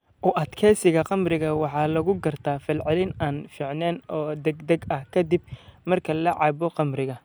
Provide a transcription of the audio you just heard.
U adkeysiga khamriga waxaa lagu gartaa falcelin aan fiicneyn oo degdeg ah ka dib marka la cabbo khamriga.